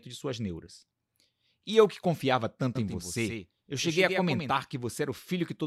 de suas neuras. E eu que confiava tanto em você, eu cheguei a comentar que você era o filho que todo